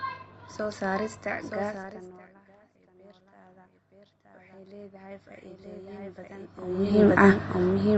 Sosarta gaasta nolaha bertada waxay ledahay faidoyin badhan oo muhim ah,